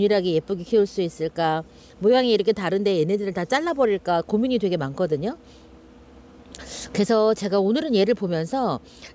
균일하게 예쁘게 키울 수 있을까 모양이 이렇게 다른데 얘네들을 다 잘라버릴까 고민이 되게 많거든요. 그래서 제가 오늘은 얘를 보면서